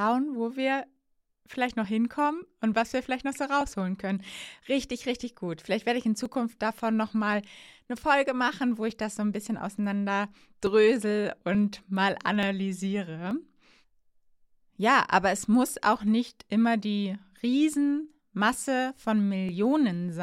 schauen, wo wir vielleicht noch hinkommen und was wir vielleicht noch so rausholen können. Richtig, richtig gut. Vielleicht werde ich in Zukunft davon nochmal eine Folge machen, wo ich das so ein bisschen auseinander drösel und mal analysiere. Ja, aber es muss auch nicht immer die Riesenmasse von Millionen